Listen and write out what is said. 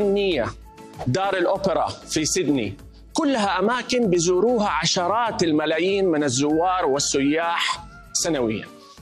الفنية دار الأوبرا في سيدني كلها أماكن بزوروها عشرات الملايين من الزوار والسياح سنوياً